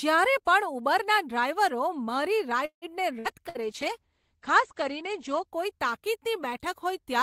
જ્યારે પણ ઉબરના ડ્રાઇવરો મારી રાઇડને રદ કરે છે, ખાસ કરીને જો કોઈ તાકીદની બેઠક હોય